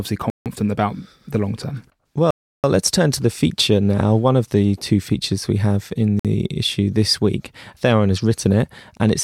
obviously confident about the long term. Well, let's turn to the feature now. One of the two features we have in the issue this week, Theron has written it, and it's